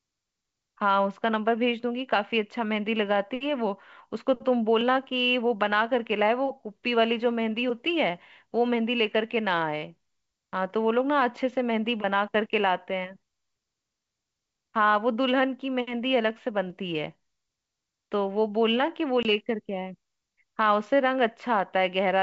हाँ उसका नंबर भेज दूंगी काफी अच्छा मेहंदी लगाती है वो उसको तुम बोलना कि वो बना करके लाए वो कुप्पी वाली जो मेहंदी होती है वो मेहंदी लेकर के ना आए हाँ तो वो लोग ना अच्छे से मेहंदी बना करके लाते हैं हाँ वो दुल्हन की मेहंदी अलग से बनती है तो वो बोलना कि वो लेकर के आए हाँ उससे रंग अच्छा आता है गहरा